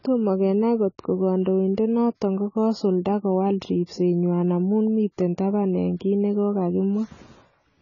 Tomo kenai kotko kadoinata noton kokosulda kowal ripse nywan amun miten taban eng kit nekokakimwa.